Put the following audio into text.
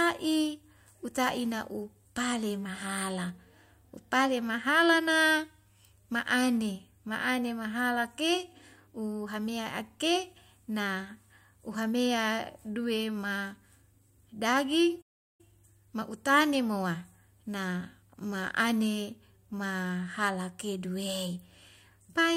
uta'i uta'ina u palemahala utane mahalana ma'aene ma'aene mahala ke u hamea ake na u hamea duwe ma dagi ma'utane moa na ma'ane m a hala ke duwei